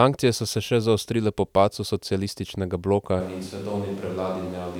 Sankcije so se še zaostrile po padcu socialističnega bloka in svetovni prevladi